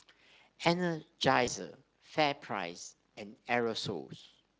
Energizer FairPrice and Aerosoles